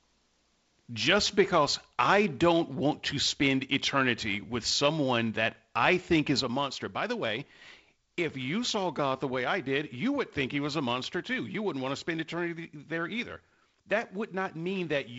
just because I don't want to spend eternity with someone that I think is a monster. By the way, if you saw God the way I did, you would think he was a monster too. You wouldn't want to spend eternity there either. That would not mean that